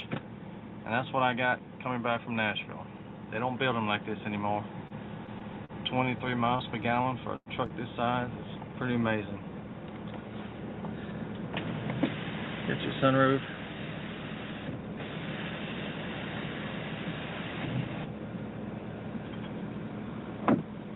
and that's what I got coming back from Nashville. They don't build them like this anymore. 23 miles per gallon for a truck this size is pretty amazing. Get your sunroof.